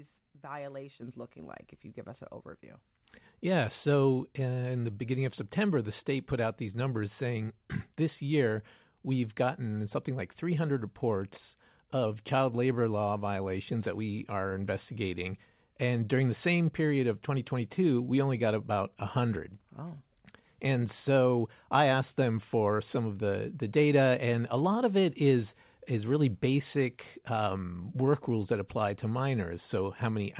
violations looking like if you give us an overview? Yeah, so uh, in the beginning of September, the state put out these numbers saying this year we've gotten something like 300 reports of child labor law violations that we are investigating. And during the same period of 2022, we only got about 100. Oh. And so I asked them for some of the, the data, and a lot of it is is really basic um, work rules that apply to minors. So how many